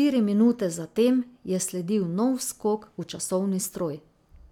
minute zatem je sledil nov skok v časovni stroj.